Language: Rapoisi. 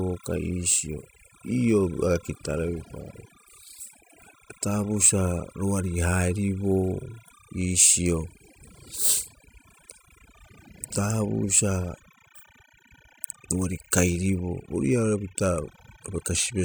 kai iisio. Ii'oo aga kitareupa, taabuu sa roari haeriboo iisio taabuu sa roari kairiboo ori'iia pita abai kasibaa